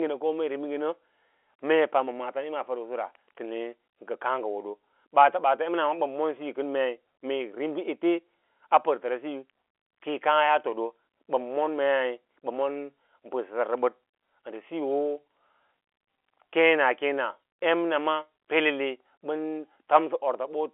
ngə nə ko kuma yi ríbi ngə nə mee pam ma maatəmsꞌíms a fer ꞌusu kə nga kās ngə wodo ɓaats ɓaats emnaba ɓən mon siyo kən mee mínda ete a pərtərs siyo kəyi kaã yaa todo, ɓən mon mei ɓəb aron ɓəsəsa rəbəb ə ndə siyo keẽns keẽna emnama pelele ɓan tomsə orts ɓts